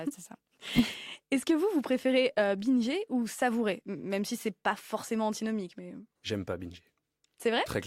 c'est ça. Est-ce que vous, vous préférez euh, binger ou savourer Même si c'est pas forcément antinomique. mais... Euh. J'aime pas binger. C'est vrai Très